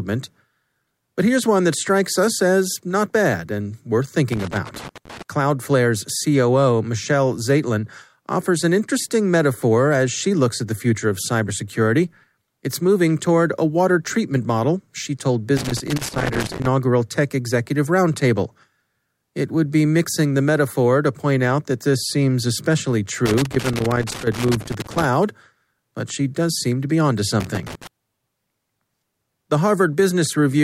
But here's one that strikes us as not bad and worth thinking about. Cloudflare's COO, Michelle Zatlyn, offers an interesting metaphor as she looks at the future of cybersecurity. It's moving toward a water treatment model, she told Business Insider's inaugural Tech Executive Roundtable. It would be mixing the metaphor to point out that this seems especially true given the widespread move to the cloud but she does seem to be onto something. The Harvard Business Review